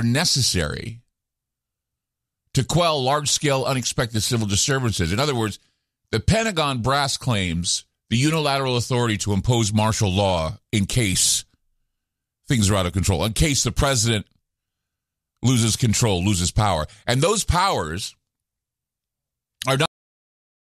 necessary to quell large scale unexpected civil disturbances. In other words, the Pentagon brass claims the unilateral authority to impose martial law in case things are out of control, in case the president loses control, loses power. And those powers are not